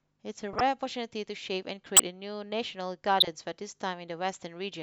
it's a rare opportunity to shape and create a new national gardens but this time in the western region